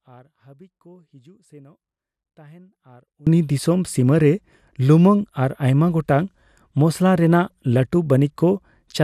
ᱩᱱᱤ ᱫᱤᱥᱚᱢ ᱥᱤᱢᱟᱹᱨᱮ ᱞᱩᱢᱟᱝ ᱟᱨ ᱟᱭᱢᱟ ᱜᱚᱴᱟᱝ ᱢᱚᱥᱞᱟ ᱨᱮᱱᱟᱜ ᱞᱟᱹᱴᱩ ᱵᱟᱹᱱᱤᱡᱽ ᱠᱚ